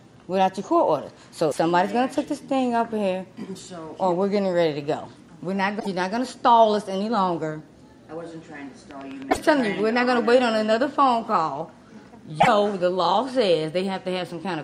without your court order. So somebody's gonna take this thing up here, or we're getting ready to go. We're not you're not gonna stall us any longer. I wasn't trying to stall you. just telling you, we're not gonna wait on another phone call. You know, the law says they have to have some kind of